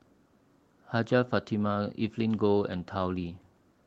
Hajjah Fatimah Evelyn Goh and Tao Li